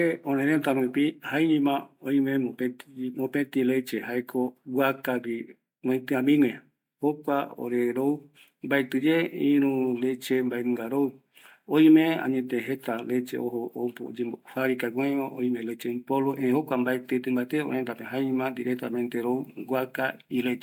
örërëtä rupi jaeñoma oime mopetɨ leche, jaeko guaka gui roitiamigue, jokua ore rou, mbatɨye iru leche mbanunga rou, oime añete jeta leche fabrica gui oeva, leche en polvo erei jokua mbaetɨ rou, jaeñoma guaka ileche